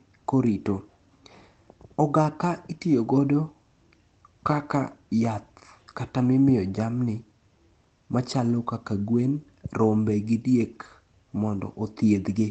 korito. Ogaka itiyogodo kaka yath kata mimiyo jamni machalo kaka gwen, rombe gi diek mondo othiedhgi.